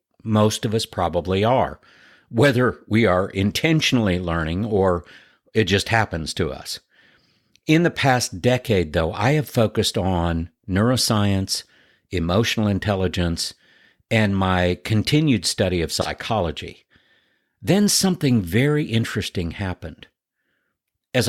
most of us probably are, whether we are intentionally learning or it just happens to us. In the past decade, though, I have focused on neuroscience, emotional intelligence, and my continued study of psychology. Then something very interesting happened. As